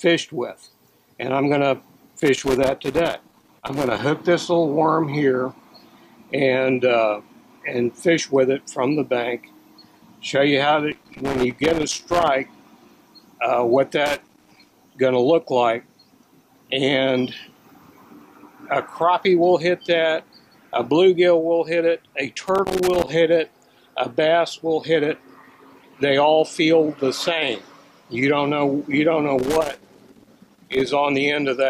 fished with. And I'm going to fish with that today. I'm going to hook this little worm here and uh, and fish with it from the bank. Show you how to, when you get a strike, uh, what that going to look like. And a crappie will hit that, a bluegill will hit it, a turtle will hit it, a bass will hit it. They all feel the same. You don't know you don't know what is on the end of